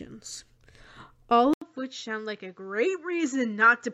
All of which sound like a great reason not to